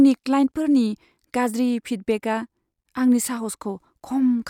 क्लाइन्टफोरनि गाज्रि फिडबेकआ आंनि साहसखौ खम